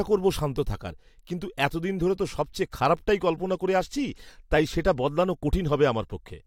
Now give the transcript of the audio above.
করব শান্ত থাকার। কিন্তু এতদিন ধরে তো সবচেয়ে খারাপটাই কল্পনা করে আসছি। তাই সেটা বদলানো কঠিন হবে আমার পক্ষে।